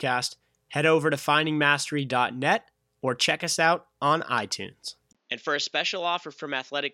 podcast, head over to findingmastery.net or check us out on iTunes. And for a special offer from Athletic